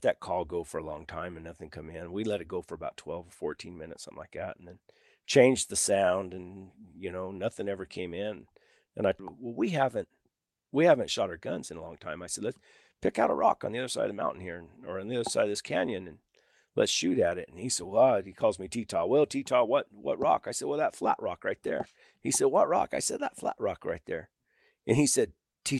that call go for a long time and nothing come in we let it go for about 12 or 14 minutes something like that and then changed the sound and you know nothing ever came in and i told well we haven't we haven't shot our guns in a long time i said let's pick out a rock on the other side of the mountain here or on the other side of this canyon and let's shoot at it. And he said, well, he calls me T-Taw. Well, T-Taw, what, what rock? I said, well, that flat rock right there. He said, what rock? I said, that flat rock right there. And he said,